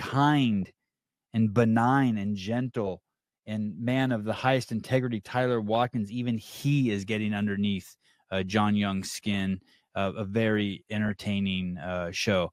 kind and benign and gentle and man of the highest integrity, Tyler Watkins, even he is getting underneath uh, John Young's skin. Uh, a very entertaining uh, show.